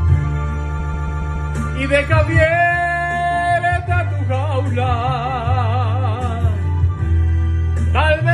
y deja bien abierta tu jaula tal